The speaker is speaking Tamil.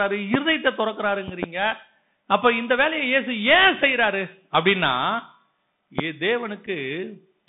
இருதயத்தை திறக்கிறாருங்கிறீங்க அப்போ இந்த வேலையை இயேசு ஏன் செய்கிறாரு அப்படின்னா ஏ தேவனுக்கு